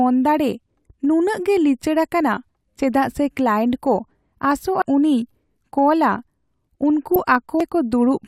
ᱢᱚᱱᱫᱟᱲᱮ ᱱᱩᱱᱟᱹᱜ ᱜᱮ ᱞᱤᱪᱟᱹᱲ ᱟᱠᱟᱱᱟ ᱪᱮᱫᱟᱜ ᱥᱮ ᱠᱞᱟᱭᱮᱱᱴ ᱠᱚ ᱟᱥᱚᱜᱼᱟ ᱩᱱᱤᱭ ᱠᱚᱞᱟ ᱩᱱᱠᱩ ᱟᱠᱚᱣᱟᱜ ᱨᱮᱠᱚ ᱫᱩᱲᱩᱵ